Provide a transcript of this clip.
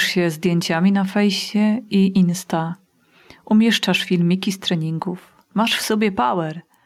się zdjęciami na fejsie i insta. Umieszczasz filmiki z treningów. Masz w sobie power.